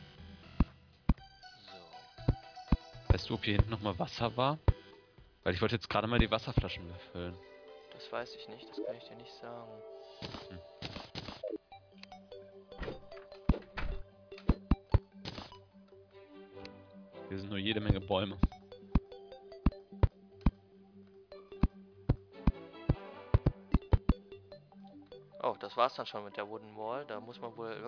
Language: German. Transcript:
Weißt du, ob hier hinten nochmal Wasser war? Weil ich wollte jetzt gerade mal die Wasserflaschen befüllen. Das weiß ich nicht, das kann ich dir nicht sagen. Hm. Hier sind nur jede Menge Bäume. Oh, das war's dann schon mit der Wooden Wall. Da muss man wohl